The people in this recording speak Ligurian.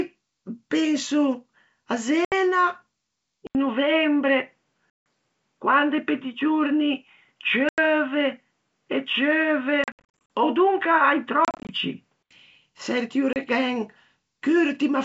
penso à Zena in novembre quande pe di giorni ceuve e ceuve, ò donca a-i tròpici, çerti uraghen curti ma